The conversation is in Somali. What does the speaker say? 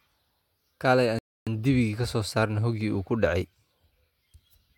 Kaley aan dibiki kasosarnex hoogi uukudecey .